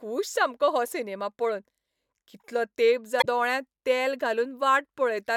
खूश सामकों हो सिनेमा पळोवन! कितलो तेंप जालो दोळ्यांत तेल घालून वाट पळयतालों